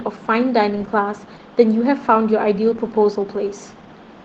of fine dining class then you have found your ideal proposal place